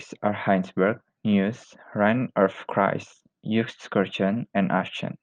are Heinsberg, Neuss, Rhein-Erft-Kreis, Euskirchen and Aachen.